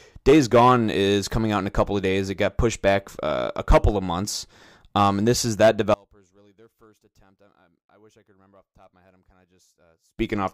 Days Gone is coming out in a couple of days. It got pushed back uh, a couple of months. Um, and this is that developer's really their first attempt. I, I, I, wish I could remember off the top of my head. I'm kind of just uh, speaking off